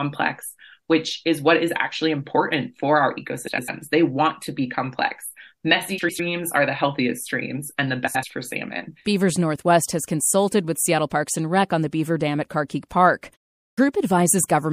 complex, which is what is actually important for our ecosystems. They want to be complex. Messy streams are the healthiest streams and the best for salmon. Beavers Northwest has consulted with Seattle Parks and Rec on the beaver dam at Carkeek Park. group advises governments